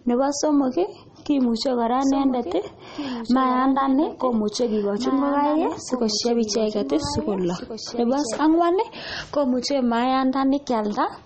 Nebo somok, kimuche kora inendet mayaandani komuche kikochi ngokaik sikoshep icheket sikolok. Nebo angwan, komuche maayandani kialda